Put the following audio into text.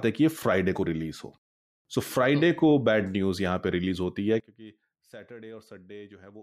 कि ये फ्राइडे को रिलीज हो सो फ्राइडे को बैड न्यूज़ यहाँ पे रिलीज होती है क्योंकि सैटरडे और संडे जो है वो